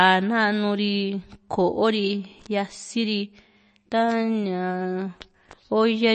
kàa nanu ri ko´o ri, yasi´n ri ta´ña olla